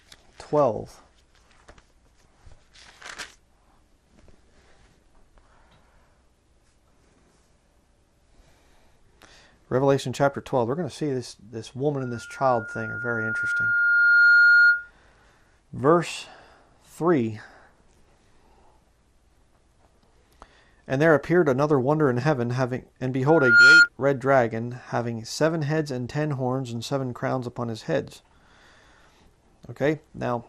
12. Revelation chapter 12. We're going to see this, this woman and this child thing are very interesting. Verse 3 And there appeared another wonder in heaven, having and behold a great red dragon, having seven heads and ten horns and seven crowns upon his heads. Okay, now